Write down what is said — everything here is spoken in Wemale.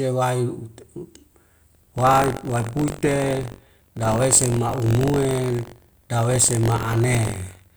wae wai waipuite dawei sema umue dawei sema'ane